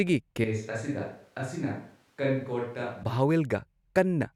case ꯑꯁꯤꯗ ꯑꯁꯤꯅ ꯀꯟꯀꯣꯔꯗꯇ ꯚꯥꯋꯦꯜꯒ ꯀꯟꯅ